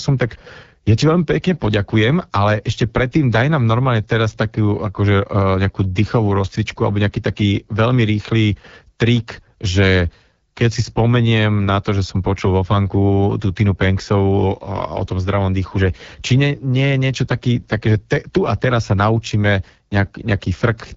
časom, tak ja ti veľmi pekne poďakujem, ale ešte predtým daj nám normálne teraz takú akože, uh, nejakú dýchovú rozcvičku alebo nejaký taký veľmi rýchly trik, že keď si spomeniem na to, že som počul vo fanku tú Tinu Penksovú o, o tom zdravom dýchu, že či nie, nie je niečo taký, také, že te, tu a teraz sa naučíme nejak, nejaký frk,